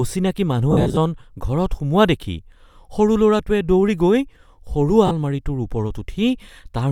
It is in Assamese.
অচিনাকি মানুহ এজন ঘৰত সোমোৱা দেখি সৰু লৰাটোৱে দৌৰি গৈ সৰু আলমাৰিটোৰ ওপৰত উঠি তাৰ